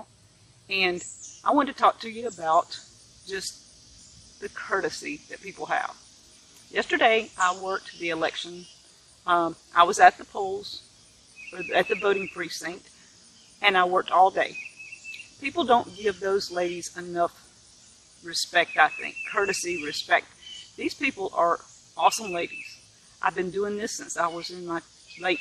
and I wanted to talk to you about just the courtesy that people have. Yesterday, I worked the election. Um, I was at the polls, at the voting precinct, and I worked all day. People don't give those ladies enough respect, I think. Courtesy, respect. These people are awesome ladies. I've been doing this since I was in my late